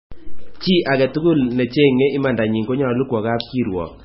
Chii agetugul necheng'e imandanyin konyolu kwo kapkirwok